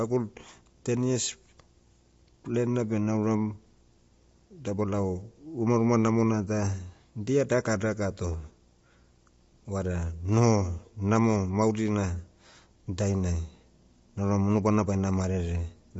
lagu, ten years, plan na beh nauram, dabalao, rumaruma namona ta, dia daka daka toh, vada noho namo maurina dainai nauram unubana baina marere,